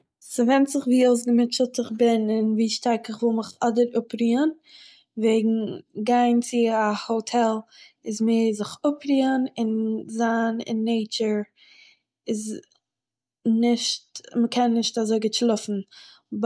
ס'ווענדט זיך ווי אויסגעמוטשעט איך בין און ווי שטארק איך וויל מיך אדער אפרוהען, וועגן, גיין צו א האטעל איז מער זיך אפרוהען און זיין אין נעיטשור איז נישט- מ'קען נישט אזוי גוט שלאפן.